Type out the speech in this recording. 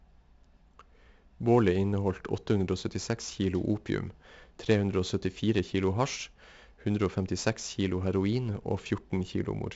Bålet inneholdt 876 kilo opium, 374 kilo hasj, 156 kilo heroin og 14 kilo